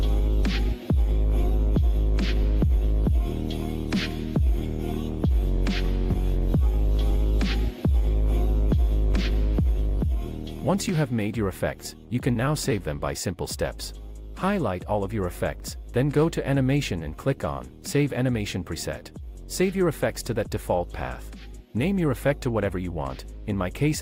Once you have made your effects, you can now save them by simple steps. Highlight all of your effects, then go to animation and click on save animation preset. Save your effects to that default path. Name your effect to whatever you want, in my case